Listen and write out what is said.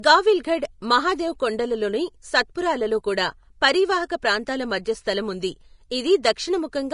గావిల్గఢ్, మహాదేవ్ కొండలలోని సత్పురాలలో కూడా పరీవాహక ప్రాంతాల మధ్యస్థలం ఉంది, ఇది దక్షిణ ముఖంగా